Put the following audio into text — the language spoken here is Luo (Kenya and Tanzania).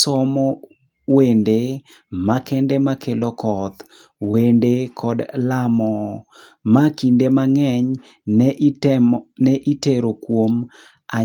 isomo wende makende makelo koth. Wende kod lamo: ma kinde mang'eny ne itero kuom